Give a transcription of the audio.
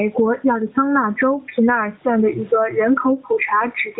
国亚利桑那州皮纳尔县的一个人口普查指